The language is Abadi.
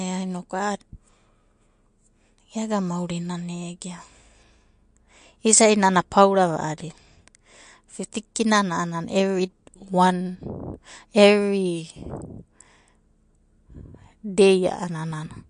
Ea inoku iagana maonna ege. Isai nana'a paora paora a'adina. Fifti kina na anana evri wan, evri dai anana